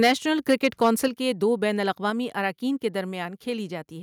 international Cricket Council کے دو بین الاقوامی اراکین کے درمیان کھیلی جاتی